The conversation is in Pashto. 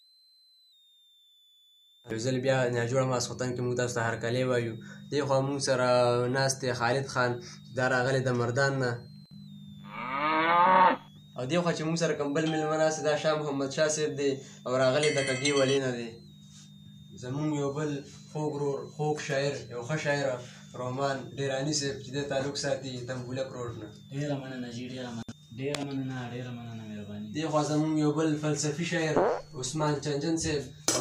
یو ځل بیا نیاجوړه ماسخوتن کې موږ تاسو ته هرکلی وایو دې خوا موږ سره ناست دی خالد خان دا راغلی د مردان نه او دې خوا چې موږ سره کوم بل مېلمه ناست دا شاه محمد شاه صاحب دی او راغلی د کګي ولي نه دی زمونږ یو بل خوږ رور خوږ شاعر یو ښه شاعره رومان ډیراني صاحب چې د تعلق ساتي تنګولک روډ نه ډېره مننه جي ډېره ډیره مننه ډیره مننه مهرباني دی خو زموږ یو بل فلسفي شاعر عثمان چنجن صاحب او